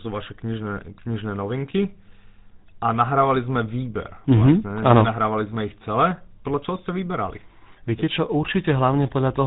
sú vaše knižné, knižné novinky. A nahrávali sme výber. uh-huh. Vlastne. Nahrávali sme ich celé. Podľa čoho ste vyberali? Viete čo, určite hlavne podľa toho,